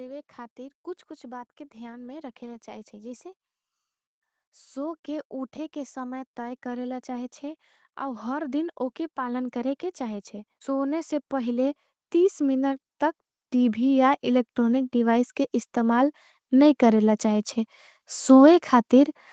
लेवे खातिर कुछ कुछ बात के ध्यान में रखेला चाहिए। जिसे सोके उठे के समय तय करेला चाहिए और हर दिन उके। पालन करे के चाहिए सोने से पहले मिनट तक टीवी या। इलेक्टोनिक डिवाइस के इस्तमाल नहीं करेला चाहिए